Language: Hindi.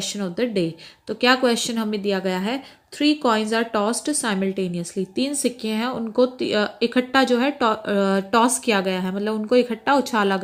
क्वेश्चन ऑफ द डे तो क्या क्वेश्चन हमें दिया गया है three coins are tossed simultaneously तीन सिक्के हैं उनको इकट्ठा जो है टॉस किया गया है मतलब उनको इकट्ठा उछाला